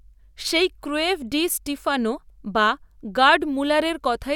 সেই Cruyff Di Stefano, বা Gerd মুলারের কথাই